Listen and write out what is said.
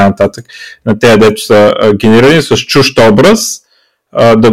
нататък. На те, дето са генерирани с чущ образ а, да